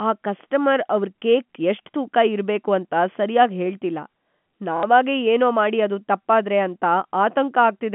ಆ ಕಸ್ಟಮರ್‌ ಅವ್ರ್ ಕೇಕ್‌ ಎಷ್ಟ್‌ ತೂಕ ಇರ್ಬೇಕು ಅಂತ ಸರ್ಯಾಗ್‌ ಹೇಳ್ತಿಲ್ಲ. ನಾವಾಗೇ ಏನೋ ಮಾಡಿ ಅದು ತಪ್ಪಾದ್ರೆ ಅಂತ ಆತಂಕ ಆಗ್ತಿದೆ